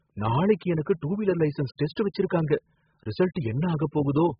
நாளைக்கு எனக்கு two wheeler licence test வச்சிருக்காங்க, ரிசல்ட் என்ன ஆகப் போகுதோ!